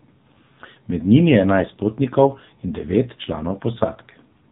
Med njimi je enajst potnikov in devet članov posadke.